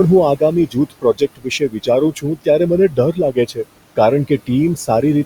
હું આગામી જૂથ પ્રોજેક્ટ વિશે વિચારું છું ત્યારે મને ડર લાગે છે કારણ કે ટીમ સારી